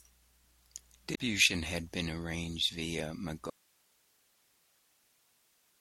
Distribution had been arranged via Magnolia